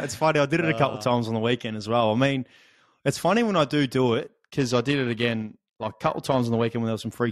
it's funny. I did it a couple of uh. times on the weekend as well. I mean, it's funny when I do do it because I did it again like a couple of times on the weekend when there were some free